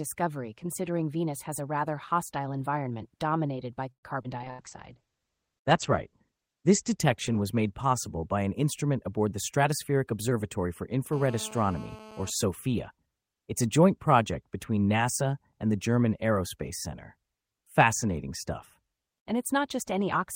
discovery considering Venus has a rather hostile environment dominated by carbon dioxide. That's right. This detection was made possible by an instrument aboard the Stratospheric Observatory for Infrared Astronomy, or SOFIA, it's a joint project between NASA and the German Aerospace Center. Fascinating stuff. And it's not just any